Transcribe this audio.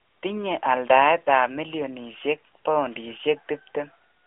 Tinye aldaet ap milionishek poundikshek 20.